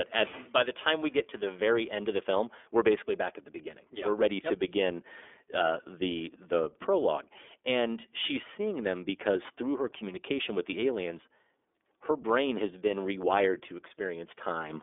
at, by the time we get to the very end of the film, we're basically back at the beginning. Yep. We're ready yep. to begin uh, the, the prologue. And she's seeing them because through her communication with the aliens, her brain has been rewired to experience time